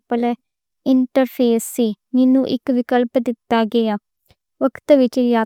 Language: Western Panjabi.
سمپل انٹرفیس سی۔ انٹرفیس تے مینوں اک وِکلپ دِکھدا سی: وقت وچ یاترا